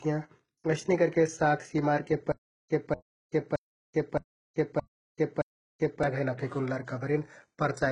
। अइसने करके साग सिमारके घैंना फेकुन लरकाभरिन परचाइक